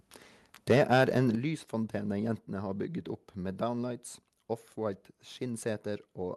Det er en lysfontene jentene har bygget opp med downlights, offwhite skinnseter og